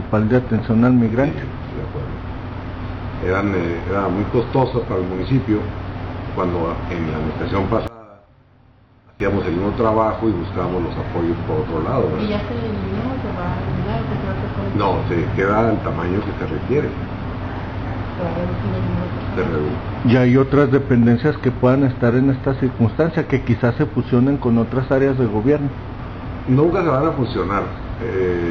de Atención al Migrante. Eh, era muy costosa para el municipio cuando en la administración pasada hacíamos el mismo trabajo y buscábamos los apoyos por otro lado. ¿Y ya se eliminó? no, se queda el tamaño que se requiere. Y hay otras dependencias que puedan estar en esta circunstancia, que quizás se fusionen con otras áreas de gobierno. Nunca se van a fusionar, eh,